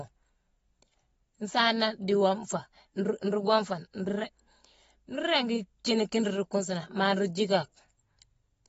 Nsaana dii wonfa, nruu-nruu wonfane, nré-nruu ringi jiini kiine nruu dii nruu kuunsunone. Maa nruu jiika,